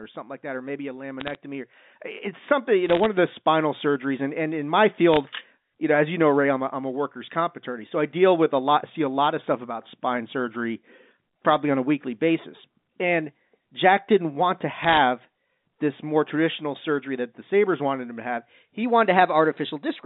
or something like that, or maybe a laminectomy, or it's something you know, one of those spinal surgeries. And and in my field, you know, as you know, Rey, I'm a, I'm a workers' comp attorney, so I deal with a lot, see a lot of stuff about spine surgery, probably on a weekly basis. And Jack didn't want to have this more traditional surgery that the Sabres wanted him to have. He wanted to have artificial disc